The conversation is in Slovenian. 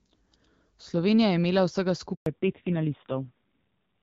Slovenija je imela vsega skupaj pet finalistov.